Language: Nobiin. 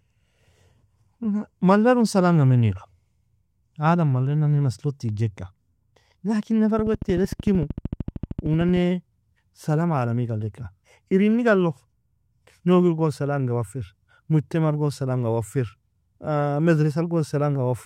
Malleron salaamga mennaeru, ala'm mallen'ane masslog tigjeka, lakin nafer wetteal'eskimu, unann'e salaam aalamiig allekka. Ir innig allo, no'gil gon salaamga waffir, mujtema'il gon salaamga waffir, maderessal gon salaamga waffir,